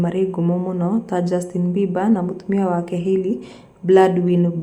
marĩ ngumo mũno ta: Justin Bieber na mũtumia wake Hailey Baldwin